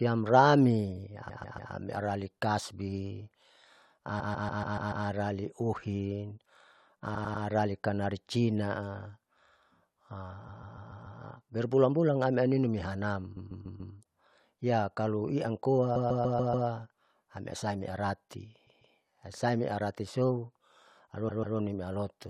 lamoisiam rami ami arali kasbi arali uhin arali kanari cina berbulan bulan haninu amai hanam iya kalo iaan koa hami asaite arati, asaime arati sou haruan nialotu